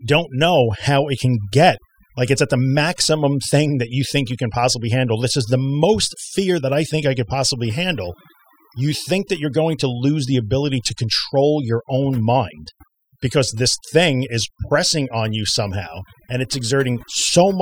don't know how it can get like it's at the maximum thing that you think you can possibly handle. This is the most fear that I think I could possibly handle. You think that you're going to lose the ability to control your own mind because this thing is pressing on you somehow and it's exerting so